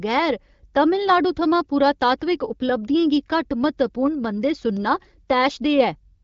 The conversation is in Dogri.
बगैर तमिलनाडु थमां पुरातात्विक उपलब्धियें गी घट्ट म्हत्तवपूर्ण मनदे सुनना तैशदेह् ऐ ।